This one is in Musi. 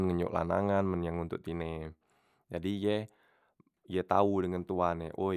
ngeyuk lanang an men yang untuk tine. Jadi ye, ye tau dengan tuan e, oy